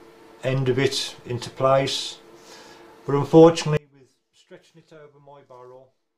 end of it into place but unfortunately